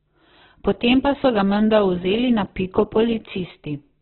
Potem pa so ga menda vzeli na piko policisti.